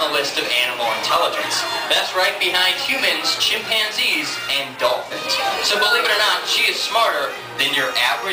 the list of animal intelligence. That's right behind humans, chimpanzees, and dolphins. So believe it or not, she is smarter than your average